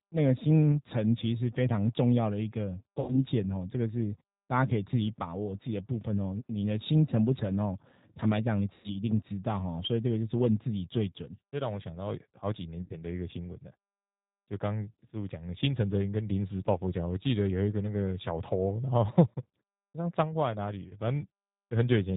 那个心诚其实是非常重要的一个关键哦，这个是大家可以自己把握自己的部分哦，你的心诚不诚哦？坦白讲，你自己一定知道哈，所以这个就是问自己最准。这让我想到好几年前的一个新闻呢，就刚师傅讲的“新陈则应跟临时抱佛脚”。我记得有一个那个小偷，然后像 脏话哪里，反正很久以前